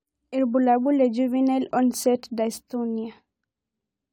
Ibulabul le Juvenile onset dystonia.